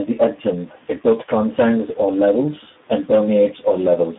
the Etzem, it both transcends all levels, and permeates all levels.